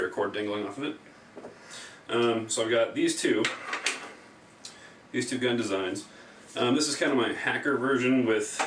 paracord dangling off of it. Um, so I've got these two, these two gun designs. Um, this is kind of my hacker version with